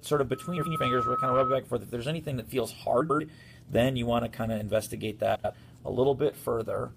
sort of between your fingers or kind of rub it back and forth. If there's anything that feels hard, then you want to kind of investigate that a little bit further.